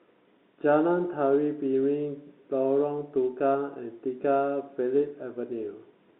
Jalan Tari Piring Lorong Tukang and Tiga Phillip Avenue